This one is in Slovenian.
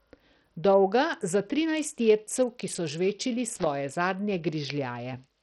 Dolga, za trinajst jedcev, ki so žvečili svoje zadnje grižljaje.